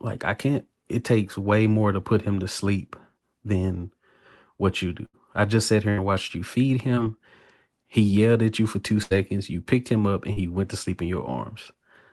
like, I can't, it takes way more to put him to sleep than what you do. I just sat here and watched you feed him. He yelled at you for two seconds. You picked him up and he went to sleep in your arms.